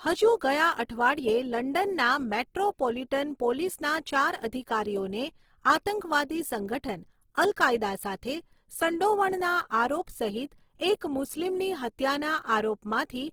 હજુ ગયા અઠવાડિયે, લંડનના મેટ્રોપોલિટન પોલીસના ચાર અધિકારીઓને આતંકવાદી સંગઠન અલ કાયદા સાથે સંડોવણના આરોપસહીત એક મુસ્લિમની હત્યાના આરોપમાંથી